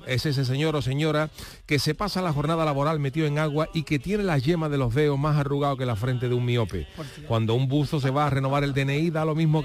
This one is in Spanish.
es ese señor o señora que se pasa la jornada laboral metido en agua y que tiene las yemas de los dedos más arrugados que la frente de un miope. Cuando un buzo se va a renovar el DNI, da lo mismo